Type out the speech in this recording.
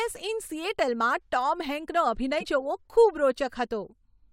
In સિએટલ"માં Tom હેન્કનો અભિનય જોવો ખૂબ રોચક હતો.